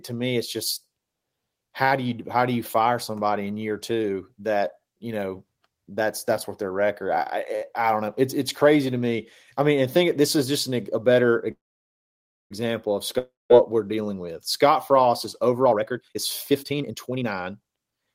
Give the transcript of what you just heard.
to me, it's just how do you how do you fire somebody in year two that you know that's that's what their record. I, I, I don't know. It's it's crazy to me. I mean, and think this is just an, a better example of Scott what we're dealing with. Scott Frost's overall record is 15 and 29.